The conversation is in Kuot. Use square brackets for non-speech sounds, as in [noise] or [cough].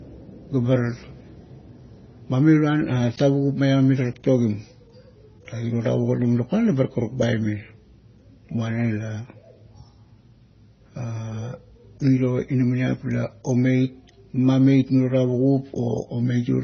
gabar mameuluan tavukup maiam mila taktogim. Pa iro tavuk onim lakuan labar karuk ba aime. Muana la, [hesitation] miro inamaniap la omeit, mameit miro tavukup o, omeulo